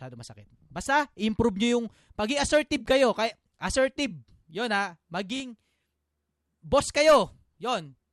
masakit. Basta, improve nyo yung, paging assertive kayo. Kay, assertive. Yun ha. Maging boss kayo. Yun.